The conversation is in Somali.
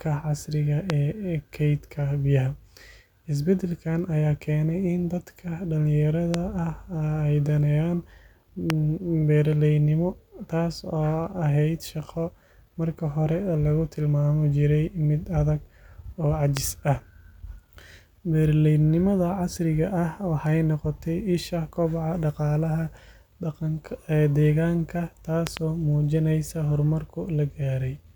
casriga ah ee kaydka biyaha. Isbeddelkan ayaa keenay in dadka dhalinyarada ah ay daneynayaan beeraleynimo, taas oo ahayd shaqo markii hore lagu tilmaami jiray mid adag oo caajis ah. Beeraleynimada casriga ah waxay noqotay isha koboca dhaqaalaha deegaanka, taasoo muujinaysa horumarka la gaaray.